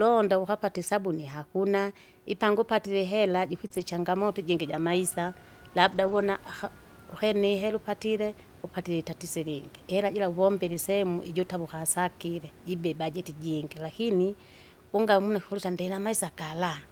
jiulonda ukapate isabuni hakuna, ipanga upatire ihera jikwisa ichangamoto ijingi ijamaisa labda uvona aha! uhene uhera upatire, upatire itatiso ilingi, ihera jira kuvombile isemu iju utavuka asakile, jibeba jiti ijingi. Lakini, ungamula kulita ndila amaisa kalaa,